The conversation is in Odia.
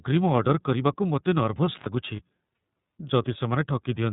ଅଗ୍ରିମ ଅର୍ଡର କରିବାକୁ ମୋତେ ନର୍ଭସ୍ ଲାଗୁଛି, ଯଦି ସେମାନେ ଠକି ଦିଅନ୍ତି?